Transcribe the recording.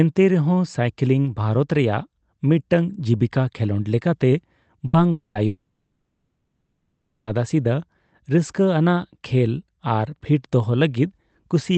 ᱮᱱᱛᱮ ᱨᱮᱦᱚᱸ ᱥᱟᱭᱠᱤᱞᱤᱝ ᱵᱷᱟᱨᱚᱛ ᱨᱮᱭᱟᱜ ᱢᱤᱫᱴᱟᱝ ᱡᱤᱵᱠᱤᱠᱟ ᱠᱷᱮᱞᱳᱰ ᱞᱮᱠᱟᱛᱮ ᱵᱟᱝ ᱵᱟᱰᱟᱭᱟᱜᱼᱟ, ᱥᱟᱫᱟᱥᱤᱫᱟᱹ ᱨᱟᱥᱠᱟᱹᱟᱱᱟᱟᱜ ᱠᱷᱮᱭ ᱟᱨ ᱯᱷᱤᱴ ᱫᱚᱦᱚ ᱞᱟᱹᱜᱤᱫ ᱠᱩᱥᱤᱭᱟᱱᱟᱜ